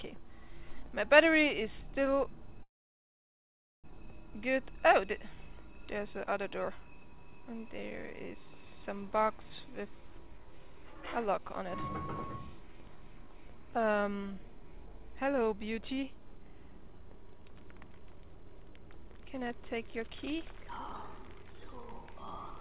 okay. My battery is still good. Oh, th there's the other door. And there is some box with a lock on it. Um, hello, beauty. Can I take your key?